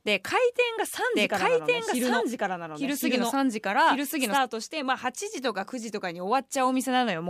て開店が3時からなのね、昼の。昼過ぎの3時からスタートして、まあ8時とか9時とかに終わっちゃうお店なのよ。も